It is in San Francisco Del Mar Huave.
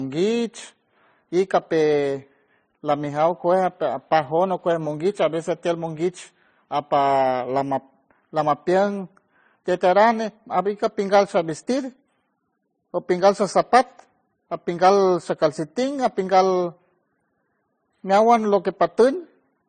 monguich, ikape la mi jaw kuej apa- apaj kuel tiel monguich a veces tiel monguich apa lama lama pien tiet tirang abica piengal tiel vestid apingal sasapat, apingal sa calcetin, apingal meawan lo que patuñ